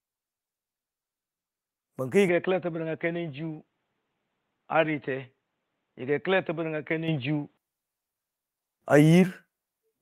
bəngka yagi kəllete bə nəngnga kainan jiyu a riite yagi kəllete bə nəngnga kainan jiyu a yiir,